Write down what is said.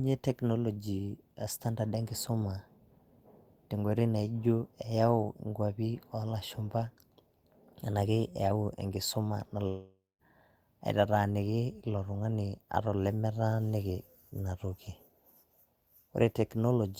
technology standard enkisuma tenkoitoi naijo eyau nkuapi oolashumba anake eyau enkisuma nalakwa aitataaniki ilo tungani ata tenaa kelakua . Ore teknoloji